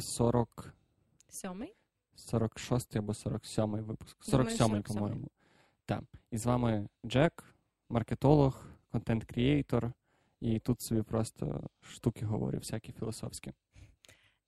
40... 46 або 47 випуск. 47-й, ну, по-моєму. Так. І з вами Джек, маркетолог, контент-крієйтор. І тут собі просто штуки говорю, всякі філософські.